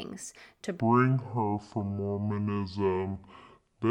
things to bring her from Mormonism, then